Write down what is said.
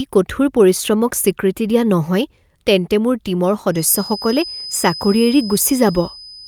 কঠোৰ পৰিশ্ৰমক স্বীকৃতি দিয়া নহয় তেন্তে মোৰ টীমৰ সদস্যসকলে চাকৰি এৰি গুচি যাব।